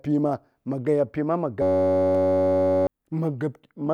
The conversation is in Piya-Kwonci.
piyma ma gabbi ya piyma ma gabbi ma gab-ma